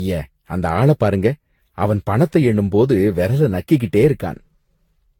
ஐய! அந்த ஆள பாருங்க. அவன் பணத்த எண்ணும் போது வெரல நக்கிக்கிட்டே இருக்கான்.